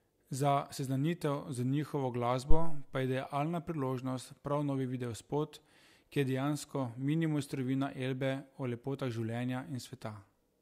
Za seznanitev z njihovo glasbo pa je idealna priložnost prav novi videospot, ki je dejansko mini mojstrovina Elbe o lepotah življenja in sveta.